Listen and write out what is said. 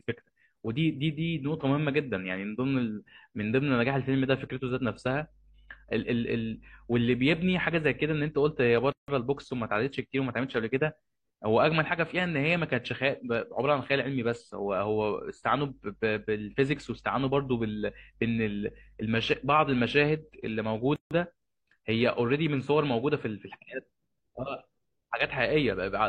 الفكره ودي دي دي نقطه مهمه جدا يعني من ضمن ال... من ضمن نجاح الفيلم ده فكرته ذات نفسها ال ال ال واللي بيبني حاجه زي كده ان انت قلت هي بره البوكس وما اتعدتش كتير وما اتعملش قبل كده هو اجمل حاجه فيها ان هي ما كانتش خيال عباره عن خيال علمي بس هو هو استعانوا ب- ب- بالفيزيكس واستعانوا برضو بال بان ال- المشا... بعض المشاهد اللي موجوده هي اوريدي من صور موجوده في ال- في الحقيقه آه، حاجات حقيقيه بقى بقى